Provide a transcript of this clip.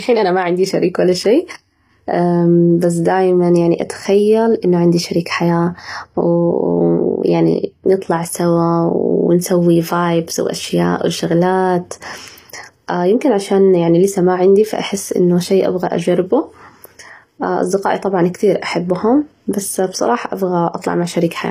الحين أنا ما عندي شريك ولا شي، بس دايمًا يعني أتخيل إنه عندي شريك حياة، ويعني نطلع سوا ونسوي >وأشياء وشغلات، يمكن عشان يعني لسا ما عندي فأحس إنه شي أبغى أجربه، أصدقائي طبعًا كثير أحبهم، بس بصراحة أبغى أطلع مع شريك